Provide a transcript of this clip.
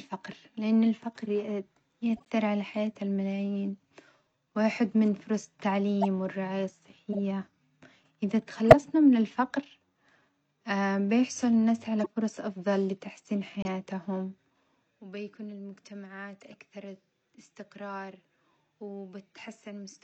الفقر لأن الفقر يؤثر على حياة الملايين ويحد من فرص التعليم والرعاية الصحية، إذا تخلصنا من الفقر بيحصل الناس على فرص أفظل لتحسين حياتهم وبيكون المجتمعات أكثر استقرار وبيتحسن مستوى